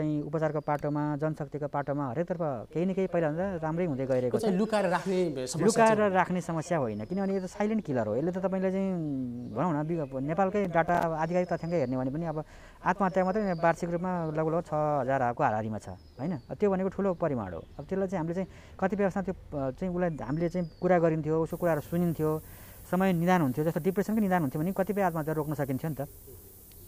चाहिँ उपचारको पाटोमा जनशक्तिको पाटोमा हरेकतर्फ केही न केही पहिलाभन्दा राम्रै हुँदै गइरहेको छ लुकाएर राख्ने लुकाएर राख्ने समस्या होइन किनभने यो त साइलेन्ट किलर हो यसले त तपाईँले चाहिँ भनौँ न नेपालकै डाटा आधिकारिक तथ्याङ्क हेर्ने भने पनि अब आत्महत्या मात्रै वार्षिक रूपमा लगभग लगभग छ हजार हारिमा छ होइन त्यो भनेको ठुलो परिमाण हो अब त्यसलाई चाहिँ हामीले चाहिँ कति व्यवस्था त्यो चाहिँ उसलाई हामीले चाहिँ कुरा गरिन्थ्यो उसको कुराहरू सुनिन्थ्यो समय निदान हुन्थ्यो जस्तो डिप्रेसनकै निदान हुन्थ्यो भने कतिपय आत्महत्या रोक्न सकिन्थ्यो नि त